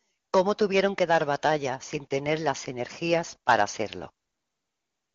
como tuvieron que dar batalla sin tener las energías para hacerlo.